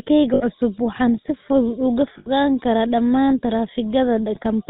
cusub, waxaan si fudud uga fogaan karaa dhammaan taraafikada Kampala.